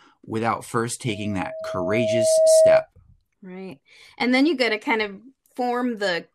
without first taking that courageous step. Right. And then you got to kind of form the